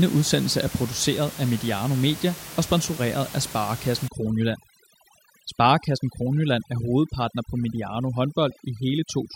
Denne udsendelse er produceret af Mediano Media og sponsoreret af Sparekassen Kronjylland. Sparekassen Kronjylland er hovedpartner på Mediano håndbold i hele